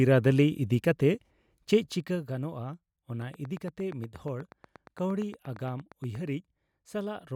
ᱵᱤᱨᱟᱹᱫᱟᱹᱞᱤ ᱤᱫᱤ ᱠᱟᱛᱮ ᱪᱮᱫᱪᱤᱠᱟᱹ ᱜᱟᱱᱚᱜᱼᱟ, ᱚᱱᱟ ᱤᱫᱤ ᱠᱟᱛᱮ ᱢᱤᱫᱦᱚᱲ ᱠᱟᱹᱣᱰᱤ ᱟᱜᱟᱢ ᱩᱭᱦᱟᱹᱨᱤᱡ ᱥᱟᱞᱟᱜ